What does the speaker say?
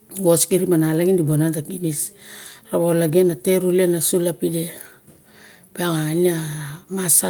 wskirip mas nalaxin tibu onan tawa kinis. Rawa olagen a terule na sulap pide opmaiang ine a masa